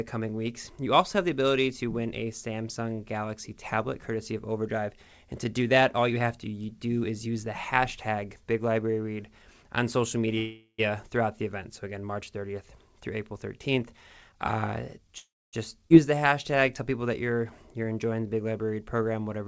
coming weeks, you also have the ability to win a Samsung Galaxy tablet courtesy of Overdrive. And to do that, all you have to do is use the hashtag BigLibraryRead on social media throughout the event. So, again, March 30th through April 13th. Uh, just use the hashtag, tell people that you're, you're enjoying the Big Library Read program, whatever